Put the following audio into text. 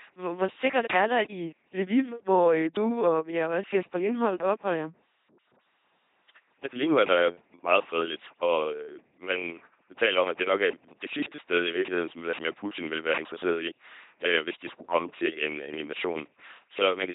Hvor, hvor sikkert er der i Lviv, hvor øh, du og ja, også Jesper Lindholt opholder jer? Altså lige nu er der meget fredeligt, og øh, man talt om, at det nok er det sidste sted i virkeligheden, som Vladimir Putin vil være interesseret i, øh, hvis det skulle komme til en, en invasion. Så man kan